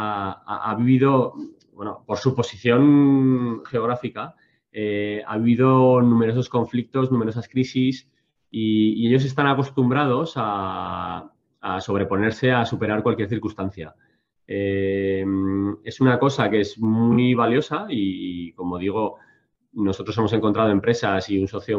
ha vivido, bueno, por su posición geográfica, eh, ha habido numerosos conflictos, numerosas crisis y, ellos están acostumbrados a, sobreponerse, a superar cualquier circunstancia. Eh, es una cosa que es muy valiosa y, como digo, nosotros hemos encontrado empresas y un socio